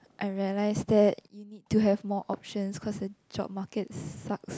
I realise that you need to have more options cause the job market sucks